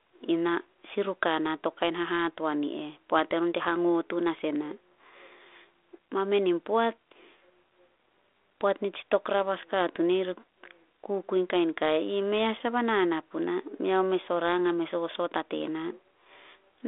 ina siruk ana to kain hahatoan i eh, poat erun di hango tun as ena. Mamein in poat, poat nitsi tokrabas katuun ri kukui nitsi kain kai ih, mei a sah bah nana puna. Mei a mes o rang ame sosoot a tena.